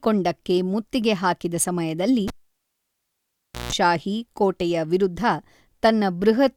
ಗೋಲ್ಕೊಂಡಕ್ಕೆ ಮುತ್ತಿಗೆ ಹಾಕಿದ ಸಮಯದಲ್ಲಿ ಕುತುಬ್‌ಷಾಹಿ ಕೋಟೆಯ ವಿರುದ್ಧ ತನ್ನ ಬೃಹತ್